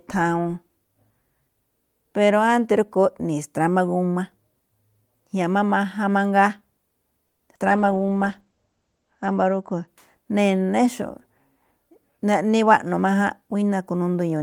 thawun. Pero ánte̱ rúꞌkhue̱n ni̱stráma g a, i̱jña̱ máꞌ majan mangaa, nitrama g a, wámba̱ rúꞌkhue̱n ne̱ne̱̱xo̱ꞌ niwaꞌnu majan, buína̱ kunundu ñu̱u̱